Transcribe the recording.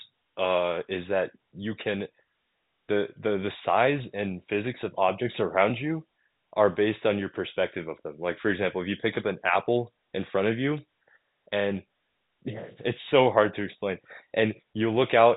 uh, is that you can the, the the size and physics of objects around you are based on your perspective of them. Like for example, if you pick up an apple in front of you and yeah, it's so hard to explain, and you look out